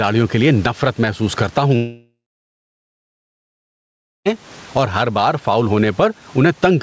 کھلاڑیوں کے لیے نفرت محسوس کرتا ہوں ہیں اور ہر بار فاؤل ہونے پر انہیں تنگ